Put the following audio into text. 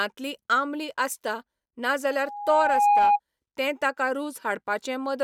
खळांतली आंबली आसता ना जाल्यार तोर आसता, तें ताका रूच हाडपाचें मदत